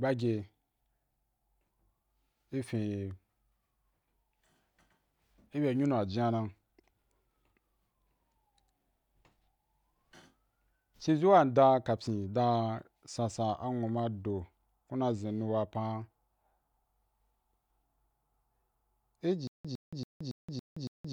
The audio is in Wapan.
gbage i fin, i be nyunu ‘a jinya na cì zu wan ndan kapyin dan sansan anwu ma do ku na zin nu wapan’a ijiji